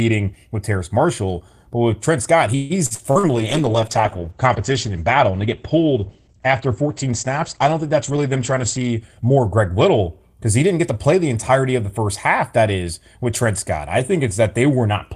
competing with Terrace Marshall. But with Trent Scott, he's firmly in the left tackle competition and battle, and to get pulled after 14 snaps, I don't think that's really them trying to see more Greg Little because he didn't get to play the entirety of the first half. That is with Trent Scott. I think it's that they were not